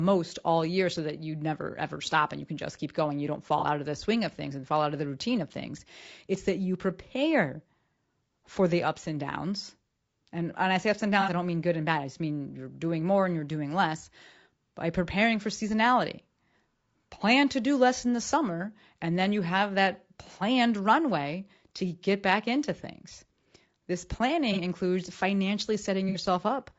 most all year so that you never ever stop and you can just keep going. You don't fall out of the swing of things and fall out of the routine of things. It's that you prepare for the ups and downs. And and I say ups and downs, I don't mean good and bad. I just mean you're doing more and you're doing less by preparing for seasonality plan to do less in the summer, and then you have that planned runway to get back into things. This planning includes financially setting yourself up